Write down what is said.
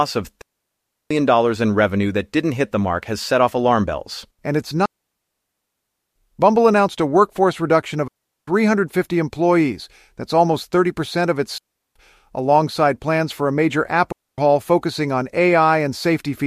of million in revenue that didn't hit the mark has set off alarm bells. And it's not Bumble announced a workforce reduction of 350 employees. That's almost 30% of its alongside plans for a major app overhaul focusing on AI and safety